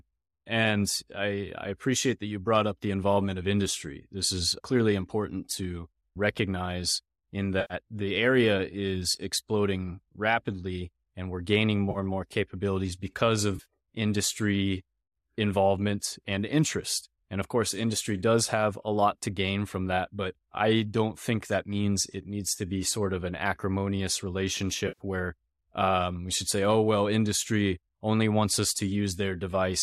And I, I appreciate that you brought up the involvement of industry. This is clearly important to recognize in that the area is exploding rapidly and we're gaining more and more capabilities because of industry involvement and interest. And of course, industry does have a lot to gain from that, but I don't think that means it needs to be sort of an acrimonious relationship where um, we should say, oh, well, industry only wants us to use their device